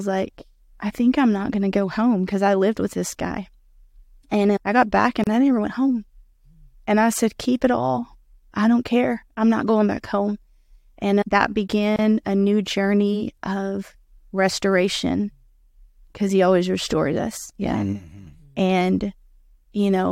like, I think I'm not going to go home because I lived with this guy. And uh, I got back and I never went home. And I said, keep it all. I don't care. I'm not going back home. And uh, that began a new journey of restoration because he always restores us. Yeah. Mm-hmm. And you know,